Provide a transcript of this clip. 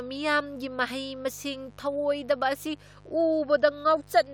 ꯃꯤꯌꯥꯝꯒꯤ ꯃꯍꯩ ꯃꯁꯤꯡ ꯊꯧꯑꯣꯢꯗꯕ ꯑꯁꯤ ꯎꯕꯗ ꯉꯥꯎꯆꯠꯅꯩ꯫